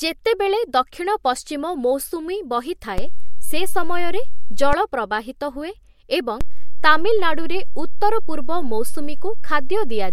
ଯେତେବେଳେ ଦକ୍ଷିଣ ପଶ୍ଚିମ ମୌସୁମୀ ବହିଥାଏ, ସେ ସମୟରେ ଜଳ ପ୍ରବାହିତ ହୁଏ ଏବଂ ତାମିଲନାଡୁରେ ଉତ୍ତର ପୂର୍ବ ମୌସୁମୀକୁ ଖାଦ୍ୟ